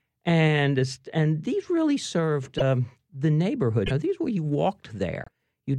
and and these really served um, the neighborhoods. know, these were you walked there. You